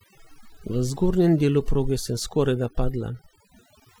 V zgornjem delu proge sem skorajda padla.